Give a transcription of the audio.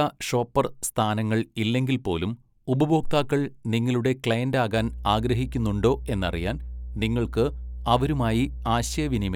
shopper സ്ഥാനങ്ങൾ ഇല്ലെങ്കിൽപ്പോലും, ഉപഭോക്താക്കൾ നിങ്ങളുടെ ക്ലെയിന്റാകാൻ ആഗ്രഹിക്കുന്നുണ്ടോ, എന്നറിയാൻ നിങ്ങൾക്ക് അവരുമായി ആശയവിനിമയം